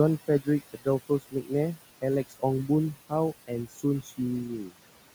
John Frederick Adolphus McNair Alex Ong Boon Hau and Sun Xueling